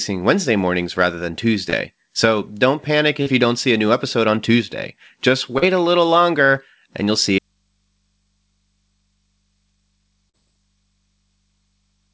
Wednesday mornings rather than Tuesday. So don't panic if you don't see a new episode on Tuesday. Just wait a little longer and you'll see